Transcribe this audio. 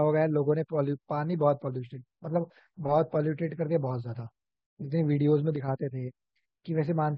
होगा यार लोगों ने पॉल्यू पानी बहुत पॉल्यूटेड मतलब बहुत पॉल्यूटेड कर दिया बहुत ज्यादा जितने वीडियोस में दिखाते थे कि वैसे मानते